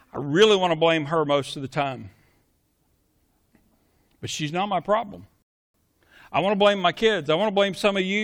I really want to blame her most of the time. But she's not my problem. I want to blame my kids. I want to blame some of you.